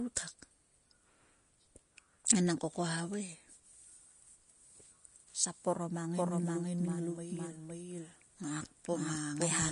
lout hak enangk khavai he. Sap orom a ngaining lout man mail. Ngaik kpom a nghaiha